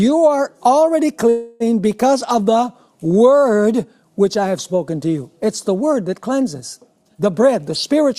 You are already clean because of the Word which I have spoken to you. It's the word that cleanses. The bread, the spiritual